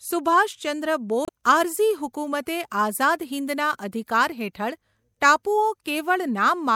સુભાષચંદ્ર આર્ઝી હુકુમતે આઝાદ હિંદના અધિકાર હેઠળ ટાપુઓ કેવળ નામમાત્ર